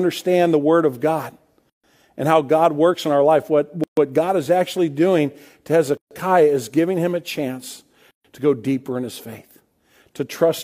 understand the Word of God and how God works in our life, what, what God is actually doing to Hezekiah is giving him a chance to go deeper in his faith to trust